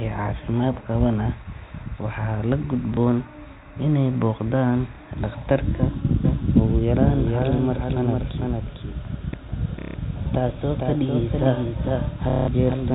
ee caafimaad qabana waxaa la gudboon inay booqdaan dhakhtarka ugu yaraan hal mar sanadkii, taasoo ka dhigeysa hal jeer